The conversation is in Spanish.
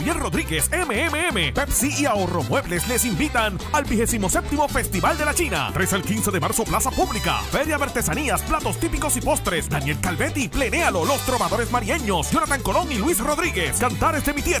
Javier Rodríguez, MMM, Pepsi y Ahorro Muebles les invitan al 27 Festival de la China, 3 al 15 de marzo, Plaza Pública, Feria de Artesanías, Platos Típicos y Postres, Daniel Calvetti, Plenéalo, Los Trovadores Marieños, Jonathan Colón y Luis Rodríguez, Cantares de mi